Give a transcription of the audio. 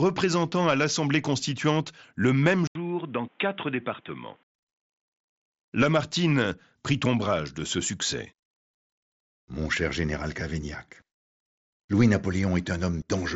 représentant à l'Assemblée constituante le même jour dans quatre départements. Lamartine prit ombrage de ce succès. Mon cher général Cavaignac, Louis-Napoléon est un homme dangereux